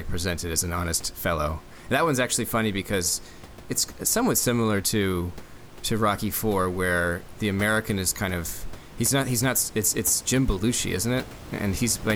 like presented as an honest fellow. And that one's actually funny because it's somewhat similar to to Rocky Four, where the American is kind of he's not he's not it's it's Jim Belushi, isn't it? And he's by